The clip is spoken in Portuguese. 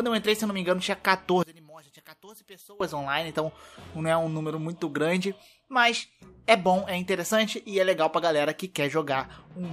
eu entrei, se eu não me engano, tinha 14, ele mostra, tinha 14 pessoas online, então não é um número muito grande mas é bom, é interessante e é legal pra galera que quer jogar um